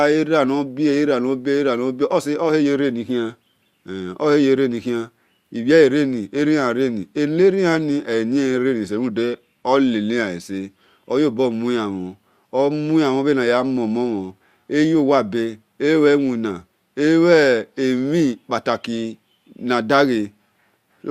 era era nor bera oseyereni khian oyereni khian ebhiele reni enan rainibenani sel runde oleni an ese oyobo mwenmbhen omui an mhon bhe naya muomon mhon eyowa be̱ elue wina elue emhi ropataki nadare